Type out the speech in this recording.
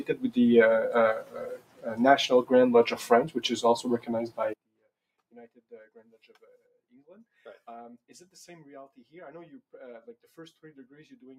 with the uh uh, uh, uh, National Grand Lodge of France, which is also recognized by the uh, United Grand Lodge of England. Right. Um, is it the same reality here? I know you like the first three degrees you're doing